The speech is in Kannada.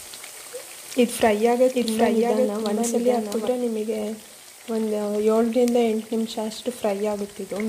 ಇದು ಫ್ರೈ ಆಗೋದು ತುಂಬ ನಿಧಾನ ಒಂದ್ಸಲಿ ಹಾಕಿದ್ರೆ ನಿಮಗೆ ಒಂದು ಏಳರಿಂದ ಎಂಟು ನಿಮಿಷ ಅಷ್ಟು ಫ್ರೈ ಆಗುತ್ತಿದ್ದು